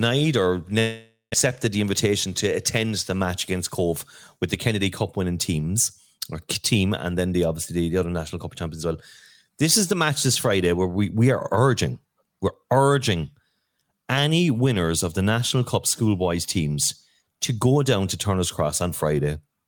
denied or never accepted the invitation to attend the match against Cobh with the Kennedy Cup winning teams or team and then the obviously the, the other National Cup champions as well. This is the match this Friday where we, we are urging, we're urging any winners of the National Cup schoolboys teams to go down to Turner's Cross on Friday